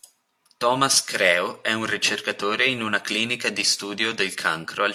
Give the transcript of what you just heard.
Tomas Creo è un ricercatore in una clinica di studio del cancro al